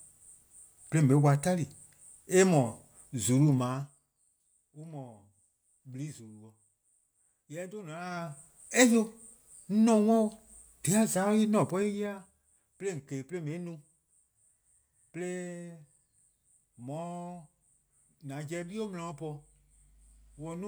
:dee 'de :on 'ye-eh dih 'tali:, :yee' eh mor, :zulu: :on 'ble-a on :mor :blii' :zulu: 'o. Jorwor: :mor :on 'da 'kei' 'o. on :ae-' 'worn 'o, dhih a za-a 'on se en 'ye-a 'bhorn, 'de :on 'ye-eh no :chio'lo:, 'de :on 'ye 'de :an 'jeh 'bie' 'de po, :mor on